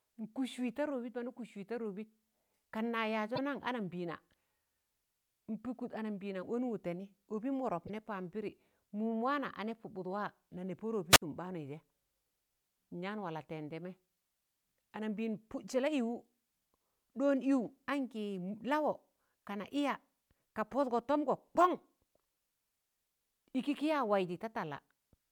nkụs wị da rọbịt mọna kụs wị ta rọbit kan na yazụ nan anambẹẹna npịkụd anaambẹna ọn wụtẹnị ọbịm wọrọp nẹ pam pịdị mụm waana anẹ pụbụd waa na nẹ pọ rọbịttụm ɓanụ jẹ nyan wa latẹndẹme anaambeịịn pụ salaịwụ ɗọn ịyụ ankị lawọ kana ịya ka pọdgọ tọmgọ kọn ịkị kịya waịzị ta talla